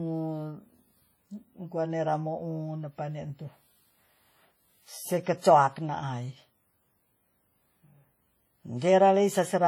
kuareanomun napadentu sekecoanakai jera lei seserama